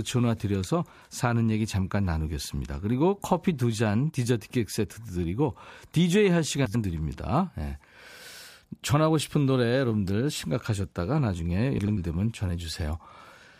전화 드려서 사는 얘기 잠깐 나누겠습니다. 그리고 커피 두 잔 디저트 객 세트 드리고 DJ 할 시간도 드립니다. 예. 전하고 싶은 노래 여러분들 심각하셨다가 나중에 연결되면 전해주세요.